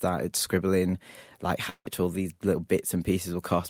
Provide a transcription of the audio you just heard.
started scribbling like how much all these little bits and pieces will cost.